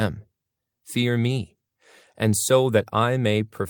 them, fear me and so that I may